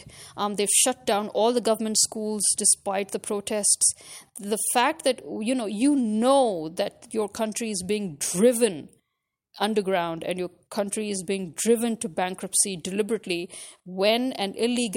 Um, they've shut down all the government schools despite the protests. The fact that you know you know that your country is being driven underground and your country is being driven to bankruptcy deliberately when an illegal